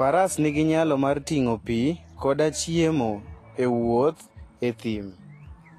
Faras nigi nyalo mar ting'o pi koda chiemo e wuoth e thim.